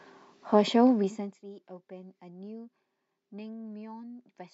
Hershel recently opened a new Naengmyeon